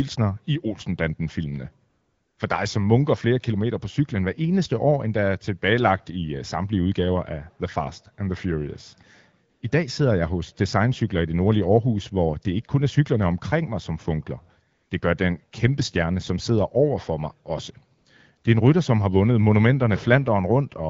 Pilsner i Olsenbanden-filmene. For dig, som munker flere kilometer på cyklen hver eneste år, end der er tilbagelagt i øh, samtlige udgaver af The Fast and the Furious. I dag sidder jeg hos Designcykler i det nordlige Aarhus, hvor det ikke kun er cyklerne omkring mig, som funkler. Det gør den kæmpe stjerne, som sidder over for mig også. Det er en rytter, som har vundet monumenterne Flanderen rundt og